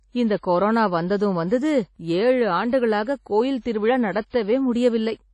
இந்த கொரோனா வந்ததும் வந்தது, ஏழு ஆண்டுகளாக கோயில் திருவிழா நடத்தவே முடியவில்லை.